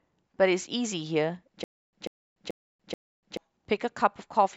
but is easy here just pick a cup of coffee